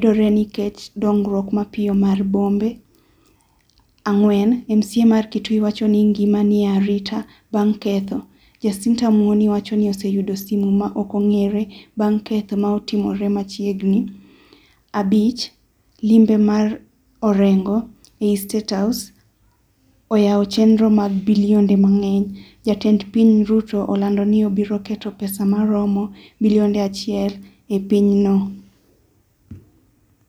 medore nikech medruok mapiyo mar bombe. Ang'wen ,MCA ma Kitui wachoni ngimane nie arita bang' ketho. Jacinta Muoni wachoni oseyudo simu ma ok ongere bang' ketho ma otimore machiegni. Abich, limbe mar Orengo e state house oyao chenro mar bilionde mangeny, jatend piny Ruto olando ni obiro keto pesa maromo bilionde achiel e piny no